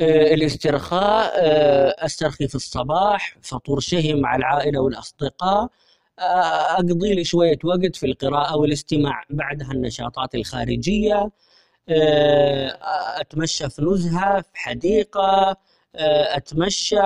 الاسترخاء استرخي في الصباح، فطور شهي مع العائلة، والأصدقاء، أقضي لي شوية وقت في القراءة ,والاستماع ،بعدها النشاطات الخارجية اتمشى في نزهة في حديقة، ، اتمشى